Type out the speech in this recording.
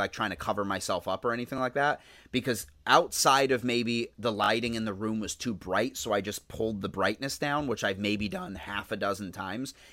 like trying to cover myself up or anything like that because outside of maybe the lighting in the room was too bright so I just pulled the brightness down which I've maybe done half a dozen times